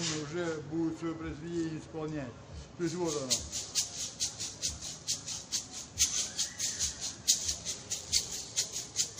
уже будет свое произведение исполнять. То есть вот оно.